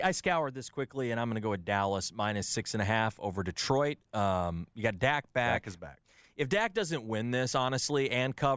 I scoured this quickly, and I'm going to go with Dallas minus six and a half over Detroit. Um, you got Dak back. Dak is back. If Dak doesn't win this, honestly, and